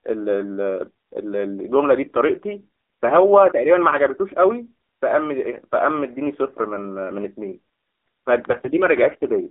ال- ال- ال- الجمله دي بطريقتي فهو تقريبا ما عجبتوش قوي فقام فقام مديني صفر من من اتنين ف- بس دي ما رجعتش ليا